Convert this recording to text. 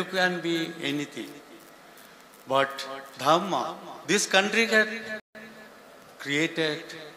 can be anything. But dharma, this country had created